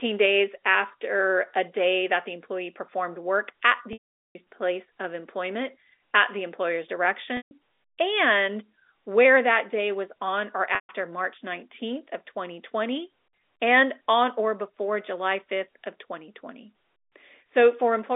days after a day that the employee performed work at the place of employment at the employer's direction and where that day was on or after March 19th of 2020 and on or before July 5th of 2020. So for employers